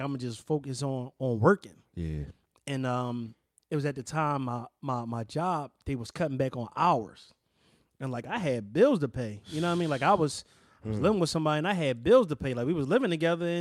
I'm gonna just focus on on working. Yeah. And um, it was at the time my my my job they was cutting back on hours, and like I had bills to pay. You know what I mean? Like I was, I was mm. living with somebody and I had bills to pay. Like we was living together and